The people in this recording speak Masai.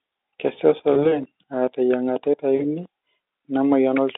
kesesh aa teyiang'ata eitayuni ena moyian